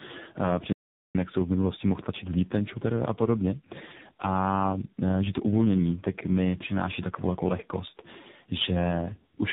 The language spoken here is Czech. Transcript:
eh, přemýšlíš jak se v minulosti mohl tlačit líp ten shooter a podobně. A eh, že to uvolnění tak mi přináší takovou jako lehkost, že už